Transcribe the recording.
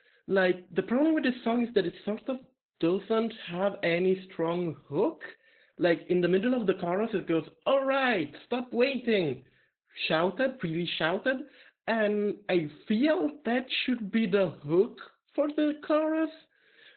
Like the problem with this song is that it sort of doesn't have any strong hook. Like in the middle of the chorus it goes, Alright, stop waiting shouted, really shouted, and I feel that should be the hook for the chorus,